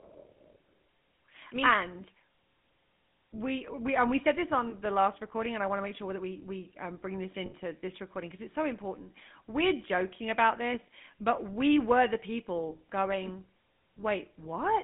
I mean, and we we and we said this on the last recording, and I want to make sure that we we um, bring this into this recording because it's so important. We're joking about this, but we were the people going, "Wait, what?"